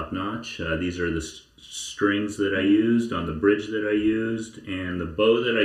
notch. Uh, these are the strings that I used on the bridge that I used and the bow that I